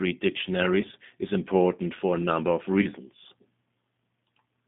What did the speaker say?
dictionaries is important for a number of reasons.